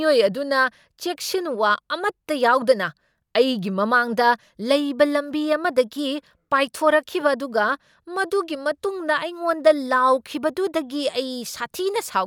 ꯃꯤꯑꯣꯏ ꯑꯗꯨꯅ ꯆꯦꯛꯁꯤꯟꯋꯥ ꯑꯃꯠꯇ ꯌꯥꯎꯗꯅ ꯑꯩꯒꯤ ꯃꯃꯥꯡꯗ ꯂꯩꯕ ꯂꯝꯕꯤ ꯑꯃꯗꯒꯤ ꯄꯥꯏꯊꯣꯔꯛꯈꯤꯕ ꯑꯗꯨꯒ ꯃꯗꯨꯒꯤ ꯃꯇꯨꯡꯗ ꯑꯩꯉꯣꯟꯗ ꯂꯥꯎꯈꯤꯕꯗꯨꯗꯒꯤ ꯑꯩ ꯁꯥꯊꯤꯅ